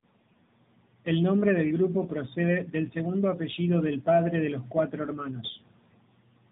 El nombre del grupo procede del segundo apellido del padre de los cuatro hermanos.